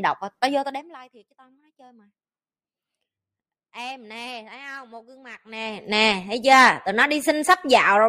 đọc tao vô tao đếm like thiệt chứ tao không nói chơi mà em nè thấy không một gương mặt nè nè thấy chưa tụi nó đi xin sắp dạo rồi